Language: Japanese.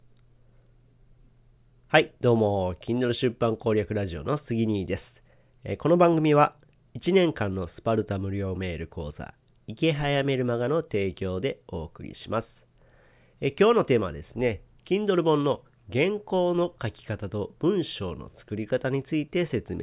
はい、どうも、Kindle 出版攻略ラジオの杉兄です。えー、この番組は、1年間のスパルタ無料メール講座、池早メルマガの提供でお送りします。えー、今日のテーマはですね、Kindle 本の原稿の書き方と文章の作り方について説